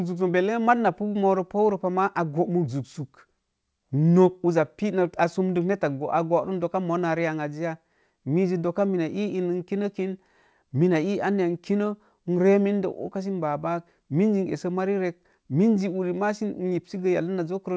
zuk-zuk belle, maz na pu moro pou roo pa maa a goomuk zuk-zuk, nok a sunduk netta boorum dokka moon naa ri an az ya? Mii ji dokka mina ii in n kinə kin, mina ii anya n kinə n ree mində ogka sə baa bak minji nessə mari ree, minji uri maa sə yibsi gə yallin na zokron